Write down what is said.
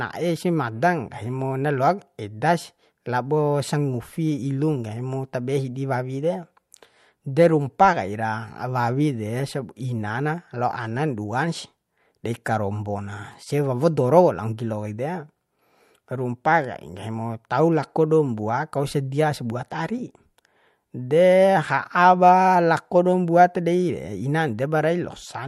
na'e isi madan nggahi mu na loak eda sih labo sangufi ilu nggahi mu tabe hidi wawi de de rumpa kaira wawi de sab ina na lao anan duansi dei karombo na sewawo doro waur lao nggilo kai de rumpa kai nggahim tau lako dua mbua kaus sedia sabua ta ari de ha'a ba lako dua mbua ta dei re inan depa rai losa